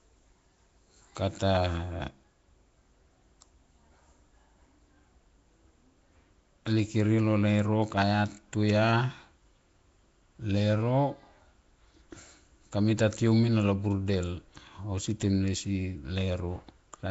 kata likere lo lero ka ya to ya lero kame ta tiuo min alo burdel ausi temle si lero ta